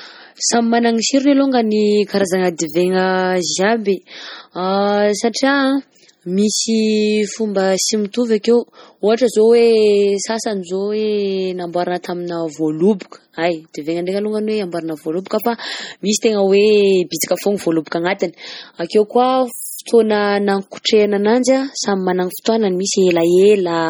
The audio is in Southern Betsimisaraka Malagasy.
Samy managna i sirony alongany ny karazana divaigna jiaby, satria misy fomba sy mitovy akeo, ohatra zao hoe sasany zao hoe namboarina taminà voaloboka, hay!_x000D_ Divaigna ndraika alongany hoe amboarina voaloboka fa misy tegna hoe bitsika foagna voaloboka agnatiny. _x000D_ Akeo koa fotoana nankotrehana ananjy anh, samy managna ny fotoanany, misy elaela,